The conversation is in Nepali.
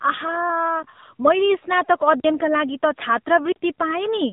आहा, मैले स्नातक अध्ययनका लागि त छात्रवृत्ति पाएँ नि।